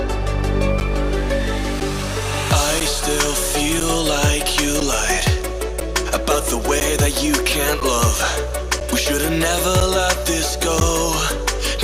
you can't love We should've never let this go